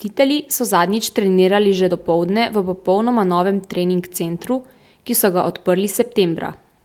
Gostitelji so zadnjič trenirali že dopoldne v popolnoma novem trening centru, ki so ga odprli septembra.